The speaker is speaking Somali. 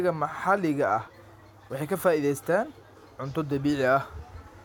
maxalliga ah waxay ka faa'iidaystaan ??cunto dabiici ah.